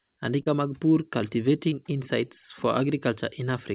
andika mag pur; Cultivating Insights for Agriculture in Africa